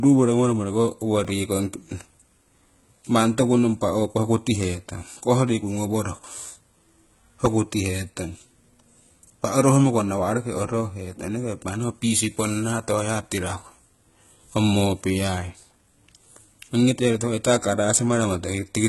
ruuworo ngoworomo manni toku nompa hokuti hetong koh riku ngoworoku hokutihetong. Impah orohmoko nawa'roki orohetong, enekeko manni ho pisi ponna tuhah hiya tiraku ong mopiyai. Ongite roto oitakite karasi maramo roki tiki